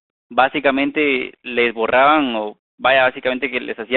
básicamente les borraban o vaya, básicamente que les hacían